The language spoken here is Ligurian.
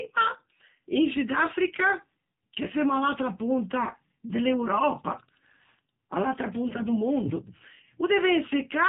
climma in Sud Africa, che semmo à l'atra ponta de l'Europa, à l'atra ponta do mondo, o dev'ëse